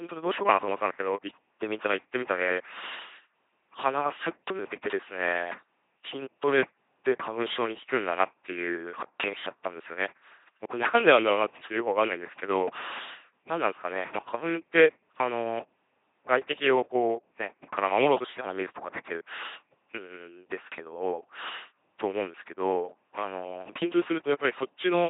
トレどうしようかなと思ってたんですけど、行ってみたら行ってみたで、鼻がスッと抜けてですね、筋トレって花粉症に効くんだなっていう発見しちゃったんですよね。これなんでなんだろうなってちょっとよくわかんないんですけど、何なんですかね。まあ、花粉って、あの、外敵をこうね、から守ろうとして鼻水とか出てるんですけど、と思うんですけど、あの、筋トレするとやっぱりそっちの、